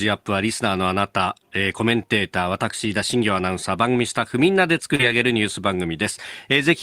事アップはリスナーのあなた、えー、コメンテーター、私、田新業アナウンサー、番組スタッフみんなで作り上げるニュース番組です。えー、ぜ